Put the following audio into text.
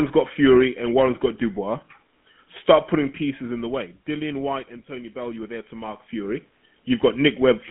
got Fury and Warren's got Dubois. Start putting pieces in the way. Dillian Whyte and Tony Bell, you were there to mark Fury. You've got Nick Webb